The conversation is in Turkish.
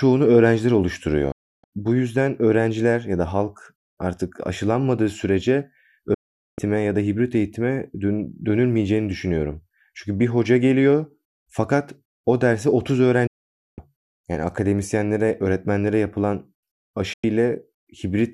çoğunu öğrenciler oluşturuyor. Bu yüzden öğrenciler ya da halk artık aşılanmadığı sürece eğitime ya da hibrit eğitime dön- dönülmeyeceğini düşünüyorum. Çünkü bir hoca geliyor fakat o derse 30 öğrenci Yani akademisyenlere, öğretmenlere yapılan aşı ile hibrit